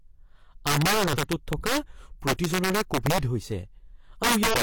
আমাৰ ৰাস্তাটোত থকা প্ৰতিজনৰে ক'ভিড হৈছে আৰু